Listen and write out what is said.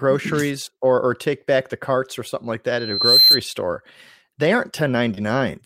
groceries or, or take back the carts or something like that at a grocery store, they aren't 1099.